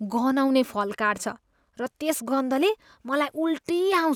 गनाउने फल काट्छ र त्यस गन्धले मलाई उल्टी